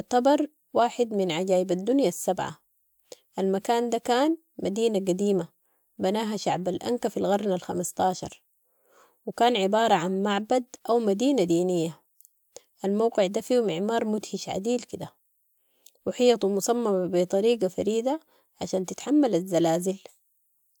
بيعتبر واحد من عجائب الدنيا السبعة، المكان ده كان مدينة قديمة، بناها شعب الإنكا في القرن الخمسطاشر و كان عبارة عن معبد او مدينة دينية، الموقع ده فيهو معمار مدهش عديل كده و حيطو مصممة بطريقة فريدة عشان تتحمل الزلازل.